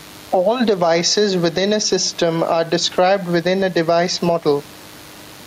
All devices within a system are described within a "device model".